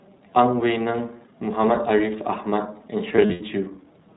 Ang Wei Neng Muhammad Ariff Ahmad and Shirley Chew